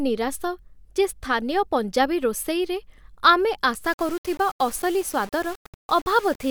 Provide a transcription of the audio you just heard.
ନିରାଶ ଯେ ସ୍ଥାନୀୟ ପଞ୍ଜାବୀ ରୋଷେଇରେ ଆମେ ଆଶା କରୁଥିବା ଅସଲି ସ୍ୱାଦର ଅଭାବ